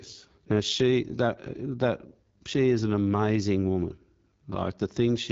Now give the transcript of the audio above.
Yes. Now she that that she is an amazing woman. Like the things she